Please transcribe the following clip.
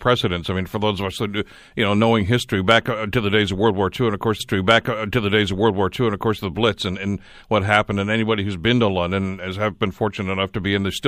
precedence. I mean, for those of us that do, you know, knowing history back uh, to the days of World War II and of course the Blitz and, and what happened, and anybody who's been to London has have been fortunate enough to be in. There's still